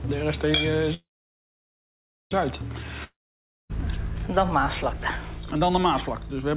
de RST eh, Zuid. dan Maasvlakte. En dan de Maasvlakte. Dus we hebben